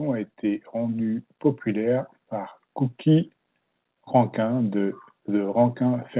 a été rendue populaire par Cookie Rankin de The Rankin